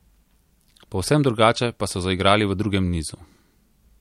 Povsem drugače pa so zaigrali v drugem nizu.